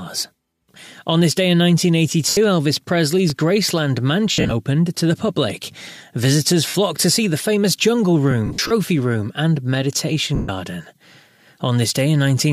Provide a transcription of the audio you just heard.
On this day in 1982, Elvis Presley's Graceland mansion opened to the public. Visitors flocked to see the famous jungle room, trophy room, and meditation garden. On this day in